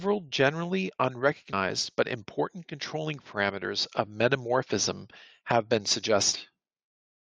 generally unrecognized but important controlling parameters of metamorphism have been suggested.